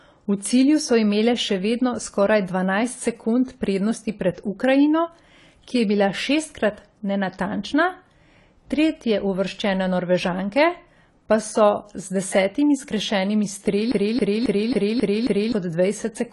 V cilju so imele še vedno skoraj dvanajst sekund prednosti pred Ukrajino, ki je bila šestkrat nenatančna, tretjeuvrščene Norvežanke pa so z desetimi zgrešenimi streli kot dvajset